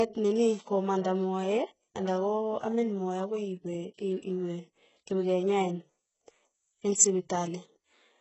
nini, komanda moe, anda koamin moe akoi iipe iiwe kepekenyain eng sipitali,